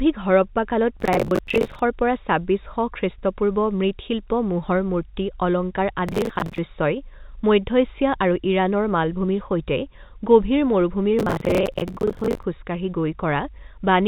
হৰপ্পা কালত প্ৰায় বত্ৰিছ শ পৰা ছাব্বিছ শ খ্ৰীষ্টপূৰ্ব মৃৎশিল্প মোহৰ মূৰ্তি অলংকাৰ আদিৰ সাদৃশ্যই মধ্য এছিয়া আৰু ইৰাণৰ মালভূমিৰ সৈতে গভীৰ মৰুভূমিৰ মাজেৰে একগোট হৈ খোজকাঢ়ি গৈ কৰা